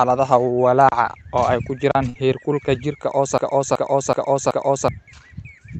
xaaladaha walaaca (oo ay ku jiraan heerkulka jirka oo